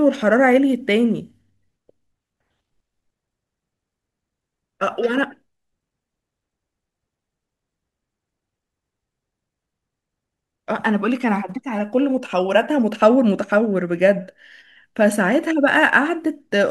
والحراره عليت تاني آه، وانا آه، انا بقولك انا عديت على كل متحوراتها متحور متحور بجد فساعتها بقى قعدت